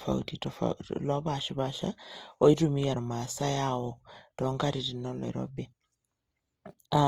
tofauti tofauti lopaashipaasha oitumia irmaasai aawok too nkatitin oloirob.